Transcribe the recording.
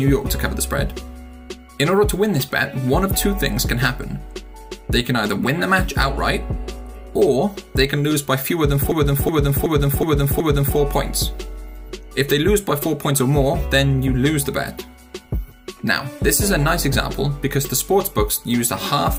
New York to cover the spread. In order to win this bet, one of two things can happen. They can either win the match outright, or they can lose by fewer than 4 points. If they lose by 4 points or more, then you lose the bet. Now, this is a nice example because the sportsbooks used a half